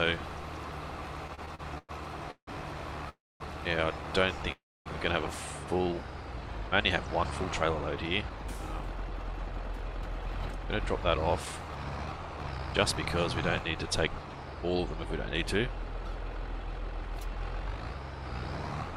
Yeah, I don't think we're going to have a full... I only have one full trailer load here. I'm um, going to drop that off, just because we don't need to take all of them if we don't need to.